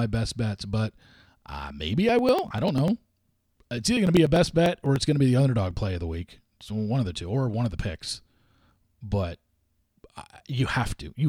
my best bets, but uh, maybe I will. I don't know it's either going to be a best bet or it's going to be the underdog play of the week. So one of the two or one of the picks. But uh, you have to. You